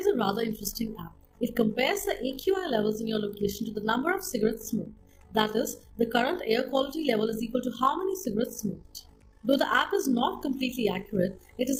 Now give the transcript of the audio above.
a rather interesting app. It compares the AQI levels in your location to the number of cigarettes smoked. That is, the current air quality level is equal to how many cigarettes smoked. Though the app is not completely accurate, it is